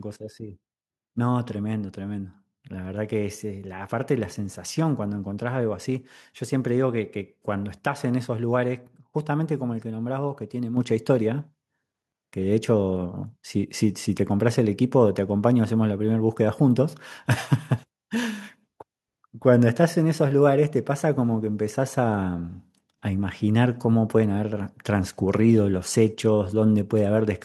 cosa así. No, tremendo, tremendo. La verdad que es eh, la parte de la sensación cuando encontrás algo así. Yo siempre digo que, que cuando estás en esos lugares, justamente como el que nombrás vos, que tiene mucha historia, que de hecho, si, si, si te compras el equipo, te acompaño, hacemos la primera búsqueda Cuando estás en esos lugares te pasa como que empezás a, a imaginar cómo pueden haber tra- transcurrido los hechos, dónde puede haber